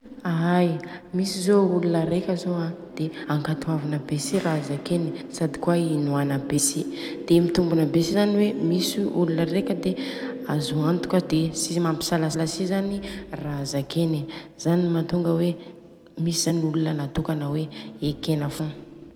Ai misy zô olona reka zô an de ankatoavina be si ra zakeny sady kôa inoana be si, de mitombona si Zany hoe misy olona reka de azo antoka de tsy mampisalasala si zany ra zakeny, zany mantonga hoe misy zany olona natôkana ekena fogna.